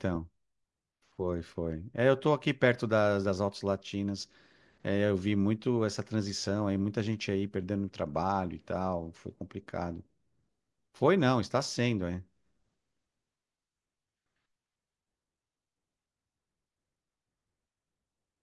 Então, foi, foi. É, eu tô aqui perto das, das Altas Latinas, é, eu vi muito essa transição aí, muita gente aí perdendo o trabalho e tal, foi complicado. Foi não, está sendo, é.